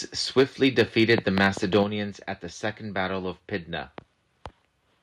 swiftly defeated the Macedonians at the Second battle of Pydna.